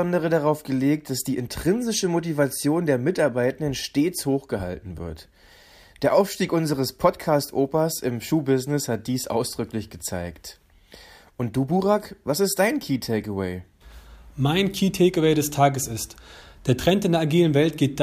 darauf gelegt, dass die intrinsische Motivation der Mitarbeitenden stets hochgehalten wird. Der Aufstieg unseres Podcast-Opas im Schuhbusiness hat dies ausdrücklich gezeigt. Und du, Burak, was ist dein Key Takeaway? Mein Key Takeaway des Tages ist, der Trend in der agilen Welt geht